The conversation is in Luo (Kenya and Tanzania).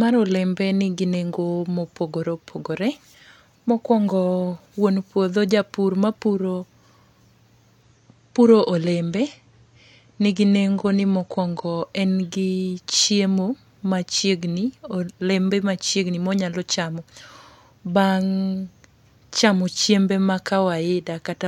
mar olember nigi nengo mopogore opogore. Mokwongo, wuon puodho japur ma puro puro olembe, nigi nengo ni mokwongo en gi chiemo machiegni olembe machiegni ma onyalo chamo, bang' chamo chiembe ma kawaida kata